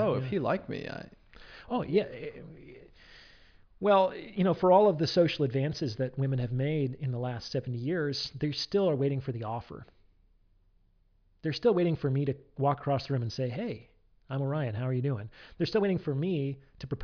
oh, yeah. if he liked me, I Oh, yeah, well, you know, for all of the social advances that women have made in the last 70 years, they still are waiting for the offer. They're still waiting for me to walk across the room and say, hey, I'm Orion. How are you doing? They're still waiting for me to